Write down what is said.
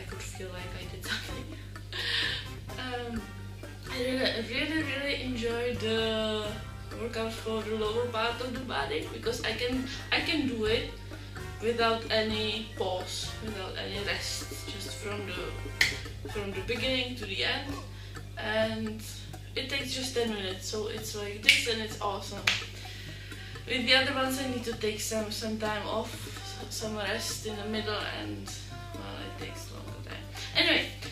I could feel like I did something. um, I really really enjoy the workout for the lower part of the body because I can I can do it without any pause, without any rest, just from the from the beginning to the end. And it takes just 10 minutes, so it's like this and it's awesome. With the other ones I need to take some, some time off, some rest in the middle and